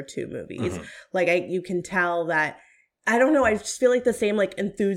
two movies. Mm-hmm. Like I you can tell that I don't know, I just feel like the same like